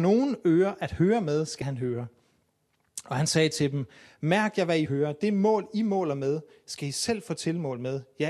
nogen ører at høre med, skal han høre. Og han sagde til dem, mærk jer, hvad I hører. Det mål, I måler med, skal I selv få tilmål med. Ja,